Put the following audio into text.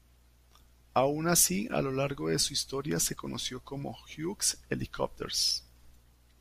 Aun así, a lo largo de su historia se conoció como Hughes Helicopters.